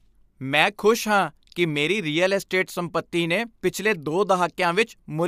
ਮੈਂ ਖੁਸ਼ ਹਾਂ ਕਿ ਮੇਰੀ ਰੀਅਲ ਅਸਟੇਟ ਸੰਪੱਤੀ ਨੇ ਪਿਛਲੇ 2 ਦਹਾਕਿਆਂ ਵਿੱਚ ਮੁੱਲ